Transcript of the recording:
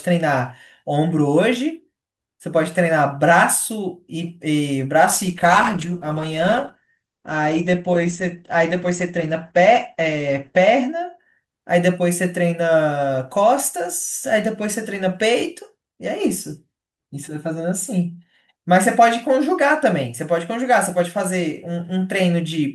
treinar ombro hoje, você pode treinar braço e, e- braço e cardio amanhã. Aí depois você, aí depois você treina pé, é, perna. Aí depois você treina costas, aí depois você treina peito, e é isso. E você vai fazendo assim. Mas você pode conjugar também. Você pode conjugar, você pode fazer um, um treino de.